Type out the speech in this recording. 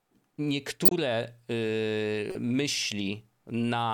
niektóre y, myśli na